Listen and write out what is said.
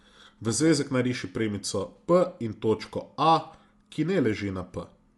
V zvezek nariši premico p in točko A, ki ne leži na p.